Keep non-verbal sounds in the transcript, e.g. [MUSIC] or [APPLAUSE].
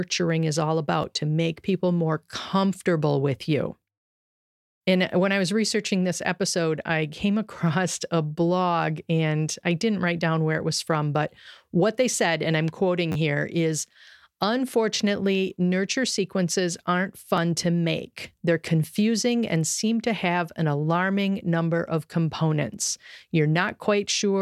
nurturing is all about to make people more comfortable with you. And when I was researching this episode, I came [LAUGHS] across a blog and I didn't write down where it was from, but what they said, and I'm quoting here, is Unfortunately, nurture sequences aren't fun to make. They're confusing and seem to have an alarming number of components. You're not quite sure